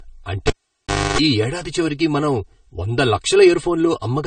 అంటే ఈ ఏడాది చివరికి మనం వంద లక్షల ఇయర్ఫోన్లు